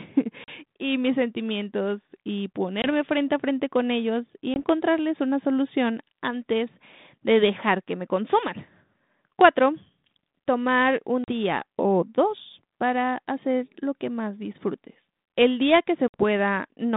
y mis sentimientos y ponerme frente a frente con ellos y encontrarles una solución antes de dejar que me consuman. Cuatro, Tomar un día o dos para hacer lo que más disfrutes. El día que se pueda,